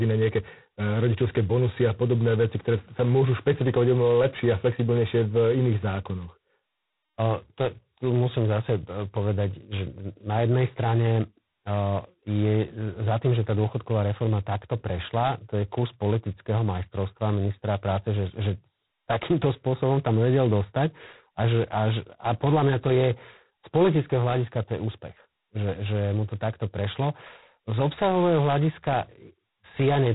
na nejaké e, rodičovské bonusy a podobné veci, ktoré sa môžu špecifikovať o lepšie a flexibilnejšie v iných zákonoch. O, to, tu musím zase e, povedať, že na jednej strane e, je za tým, že tá dôchodková reforma takto prešla, to je kus politického majstrovstva ministra práce, že, že takýmto spôsobom tam vedel dostať. Až, až, a podľa mňa to je, z politického hľadiska to je úspech, že, že mu to takto prešlo. Z obsahového hľadiska si ja